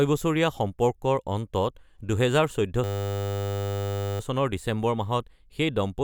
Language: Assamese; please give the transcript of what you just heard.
বছৰীয়া সম্পৰ্কৰ অন্তত ২০১৪ চনৰ ডিচেম্বৰ মাহত